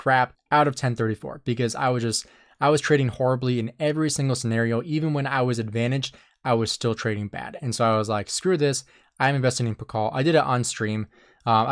crap out of 1034 because I was just, I was trading horribly in every single scenario. Even when I was advantaged, I was still trading bad. And so I was like, screw this. I'm investing in Pakal. I did it on stream. Uh, I